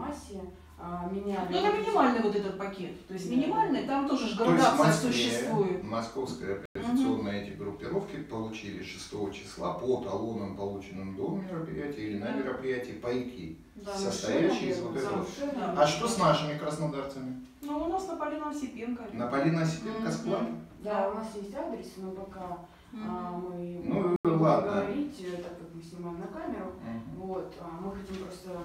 массе, а, меняли. Ну, на минимальный вот этот пакет. То есть минимальный, там тоже же градация То Москве, существует. Московская оппозиционная угу. эти группировки получили 6 числа по талонам, полученным до мероприятия или на мероприятии пайки, да, ну, состоящие из вот этого. А что с нашими краснодарцами? Ну, у нас Наполина на Осипенко. Напали на Осипенко склад? Да, у нас есть адрес, но пока а, мы ну, ладно. говорить, так снимаем на камеру. Угу. Вот, а мы хотим просто